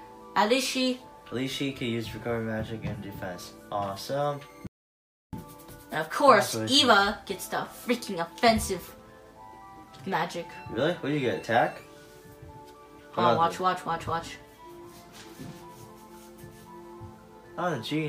Alishi. Alishi can use recovery magic and defense. Awesome. And of course, Eva gets the freaking offensive Magic. Really? What do you get? Attack? Oh, watch, watch, watch, watch. Oh, genie.